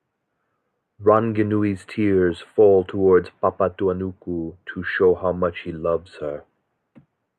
Ranginui's tears fall towards Papatuanuku to show how much he loves her.